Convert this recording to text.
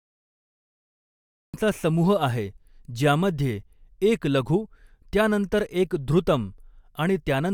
समूह आहे, ज्यामध्ये एक लघु, त्यानंतर एक धृतम आणि त्यानंतर